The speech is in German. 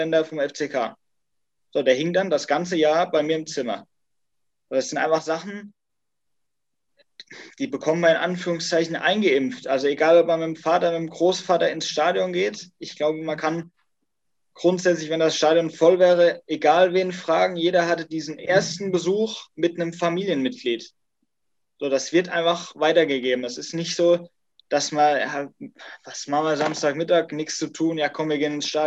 vom FCK. So, der hing dann das ganze Jahr bei mir im Zimmer. Weil es sind einfach Sachen, die bekommen wir in Anführungszeichen eingeimpft. Also egal, ob man mit dem Vater, mit dem Großvater ins Stadion geht, ich glaube, man kann grundsätzlich, wenn das Stadion voll wäre, egal wen fragen, jeder hatte diesen ersten Besuch mit einem Familienmitglied. So, das wird einfach weitergegeben. Es ist nicht so, dass man, ja, was machen wir Samstagmittag, nichts zu tun, ja komm, wir gehen ins